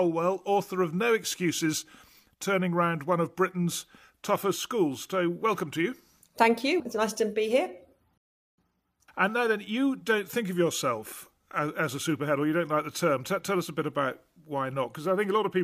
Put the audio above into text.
Colwell, author of No Excuses, turning round one of Britain's toughest schools. So, welcome to you. Thank you. It's nice to be here. And now, then, you don't think of yourself as a superhead, or you don't like the term. T- tell us a bit about why not, because I think a lot of people